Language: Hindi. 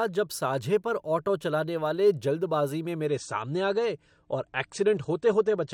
जब साझे पर ऑटो चलाने वाले जल्दबाजी में मेरे सामने आ गए और ऐक्सीडेंट होते होते बचा।